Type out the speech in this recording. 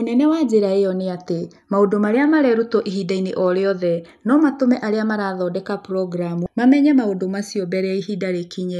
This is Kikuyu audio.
mũnene wa njĩra ĩyo nĩ atĩ maũndũ marĩa marerutwo ihinda-inĩ o rĩothe no matũme arĩa mathondekaga programu mamenye maũndũ macio mbere ya ihinda rĩkinye